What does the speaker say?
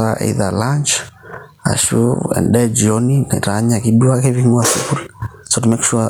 either lunch ashu endaa eee jioni naitanyaki duake engiua sukul to make sure